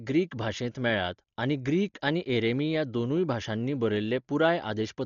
Greek भाशेंत मेळ्ळ्यात आनी ग्रीक आनी एरेमी ह्या दोनूय भाशांनी बरयल्लें पुराय आदेशपत्र